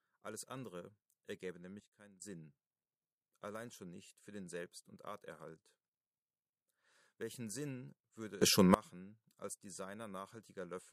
Alles andere ergäbe nämlich keinen Sinn. Allein schon nicht für den Selbst- und Arterhalt. Welchen Sinn würde es schon machen, als Designer nachhaltiger Löffel